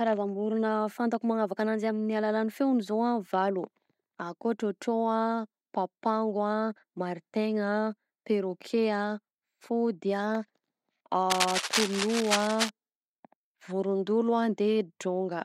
Karazam-borogna fantako magnavaka ananjy amin'ny alalan'ny feony zao a valo: akao traotrao a, papango a, martaigna a, perroquet a, fody a, toloho a, vorondolo a de drônga.